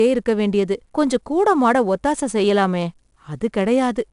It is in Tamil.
இருக்க வேண்டியது. கொஞ்சம் கூடமாட ஒத்தாச செய்யலாமே. அது கிடையாது.